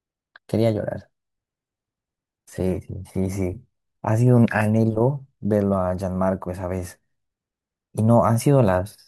Quería llorar. Sí, sí, sí, sí. Ha sido un anhelo verlo a Gianmarco esa vez. Y no, han sido las